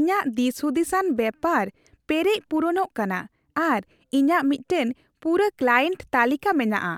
ᱤᱧᱟᱹᱜ ᱫᱤᱥᱦᱩᱫᱤᱥᱟᱱ ᱵᱮᱯᱟᱨ ᱯᱮᱨᱮᱡ ᱯᱩᱨᱩᱱᱚᱜ ᱠᱟᱱᱟ ᱟᱨ ᱤᱧᱟᱹᱜ ᱢᱤᱫᱴᱟᱝ ᱯᱩᱨᱟᱹ ᱠᱞᱟᱭᱮᱱᱴ ᱛᱟᱹᱞᱤᱠᱟ ᱢᱮᱱᱟᱜᱼᱟ